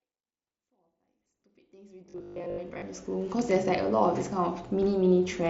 like sort of like stupid things we do together in primary school cause there's like a lot of this kind of mini mini